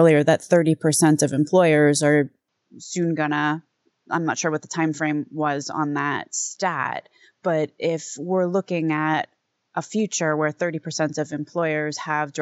earlier that 30% of employers are soon gonna I'm not sure what the time frame was on that stat, but if we're looking at a future where 30% of employers have